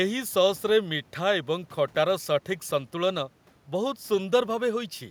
ଏହି ସସ୍‌ରେ ମିଠା ଏବଂ ଖଟାର ସଠିକ୍ ସନ୍ତୁଳନ ବହୁତ ସୁନ୍ଦର ଭାବେ ହୋଇଛି।